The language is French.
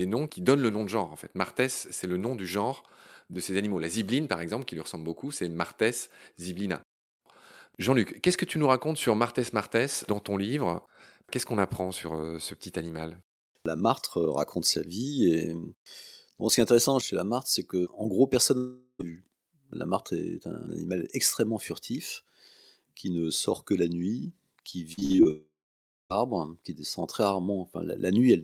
noms qui donnent le nom de genre, en fait. Martes, c'est le nom du genre de ces animaux. La zibline, par exemple, qui lui ressemble beaucoup, c'est Martes ziblina. Jean-Luc, qu'est-ce que tu nous racontes sur Martes Martes dans ton livre Qu'est-ce qu'on apprend sur euh, ce petit animal La Martre euh, raconte sa vie et bon, ce qui est intéressant chez la Martre, c'est que en gros personne vu. La Martre est un animal extrêmement furtif qui ne sort que la nuit, qui vit euh, arbres, qui descend très rarement. Enfin, la, nuit, elle